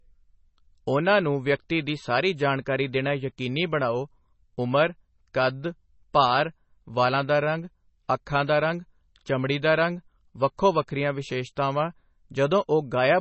ਉਹਨਾਂ ਨੂੰ ਵਿਅਕਤੀ ਦੀ ਸਾਰੀ ਜਾਣਕਾਰੀ ਦੇਣਾ ਯਕੀਨੀ ਬਣਾਓ ਉਮਰ, ਕੱਦ, ਭਾਰ, ਵਾਲਾਂ ਦਾ ਰੰਗ, ਅੱਖਾਂ ਦਾ ਰੰਗ, ਚਮੜੀ ਦਾ ਰੰਗ, ਵੱਖੋ ਵੱਖਰੀਆਂ ਵਿਸ਼ੇਸ਼ਤਾਵਾਂ, ਜਦੋਂ ਉਹ ਗਾਇਬ